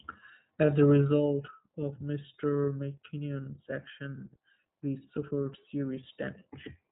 As a result of Mr McKinnon's actions, we suffered serious damage.